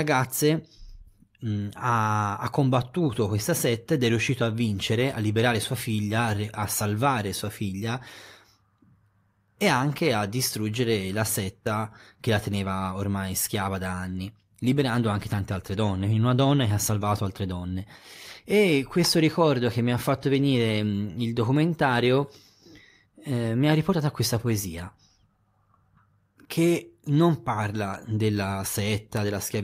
ragazze mh, mm, ha, ha, combattuto questa setta ed è riuscito a vincere, a liberare sua figlia, a, salvare sua figlia e anche a distruggere la setta che la teneva ormai schiava da anni liberando anche tante altre donne, una donna che ha salvato altre donne. E questo ricordo che mi ha fatto venire mm, il documentario eh, mi ha riportato a questa poesia, che non parla della setta, della